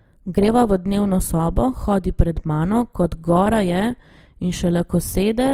Greva v dnevno sobo, hodi pred mano, kot gora je, in šele ko sede,